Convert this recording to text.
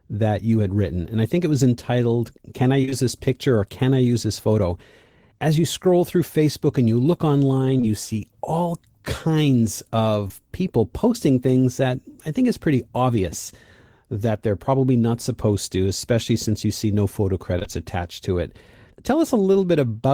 that you had written. And I think it was entitled, Can I Use This Picture or Can I Use This Photo? As you scroll through Facebook and you look online, you see all kinds of people posting things that I think is pretty obvious that they're probably not supposed to, especially since you see no photo credits attached to it. Tell us a little bit about